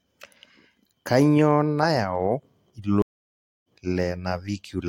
kanyioo nayau iloito le navicular?